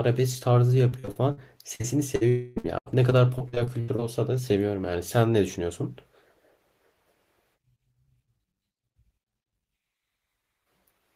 arabesk tarzı yapıyor falan. Sesini seviyorum ya. Ne kadar popüler kültür olsa da seviyorum yani. Sen ne düşünüyorsun?